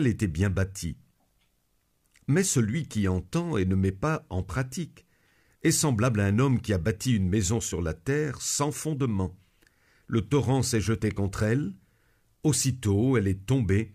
était bien bâtie. Mais celui qui entend et ne met pas en pratique est semblable à un homme qui a bâti une maison sur la terre sans fondement. Le torrent s'est jeté contre elle, aussitôt elle est tombée,